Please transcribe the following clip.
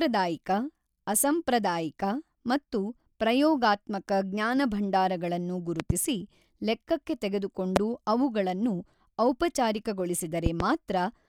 ಸಾಂಪ್ರದಾಯಿಕ, ಅಸಂಪ್ರದಾಯಿಕ ಮತ್ತು ಪ್ರಯೋಗಾತ್ಮಕ ಜ್ಞಾನಭಂಡಾರಗಳನ್ನು ಗುರುತಿಸಿ, ಲೆಕ್ಕಕ್ಕೆ ತೆಗೆದುಕೊಂಡು ಅವುಗಳನ್ನು ಔಪಚಾರಿಕಗೊಳಿಸಿದರೆ ಮಾತ್ರ